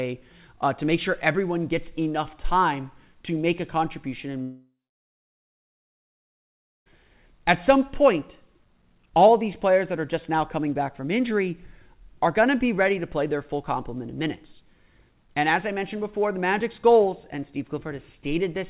way uh, to make sure everyone gets enough time to make a contribution and At some point, all these players that are just now coming back from injury are going to be ready to play their full complement of minutes. And as I mentioned before, the Magic's goals, and Steve Clifford has stated this